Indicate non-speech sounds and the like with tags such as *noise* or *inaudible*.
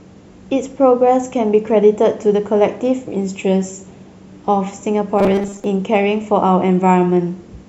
its progress can be credited to the collective *unintelligible* of Singaporeans in caring for our environment